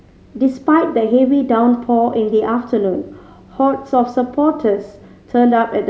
despite the heavy downpour in the afternoon hordes of supporters turned up at the